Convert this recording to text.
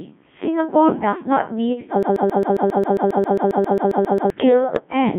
Singapore does not need a scale and